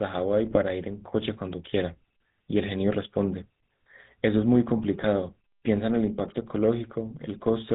Hawái para ir en coche cuando quiera. Y el genio responde, eso es muy complicado. Piensa en el impacto ecológico, el costo,